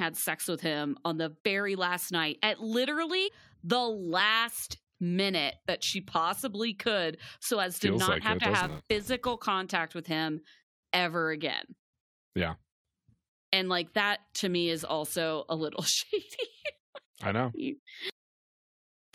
had sex with him on the very last night at literally the last minute that she possibly could so as to Feels not like have it, to have it? physical contact with him ever again. Yeah. And like that to me is also a little shady. I know.